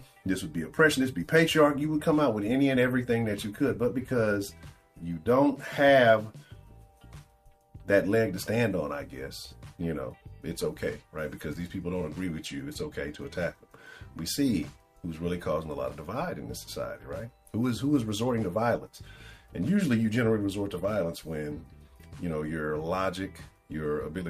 this would be oppression, this would be patriarchy. You would come out with any and everything that you could. But because you don't have that leg to stand on, I guess, you know, it's okay, right? Because these people don't agree with you, it's okay to attack them. We see who's really causing a lot of divide in this society, right? Who is who is resorting to violence? And usually you generally resort to violence when, you know, your logic, your ability